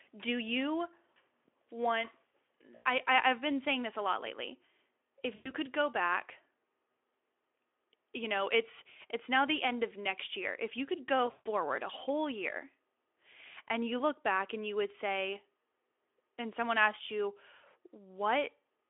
Do you want I, I I've been saying this a lot lately. If could go back you know, it's it's now the end of next year. If you could go forward a whole year and you look back and you would say, and someone asked you, what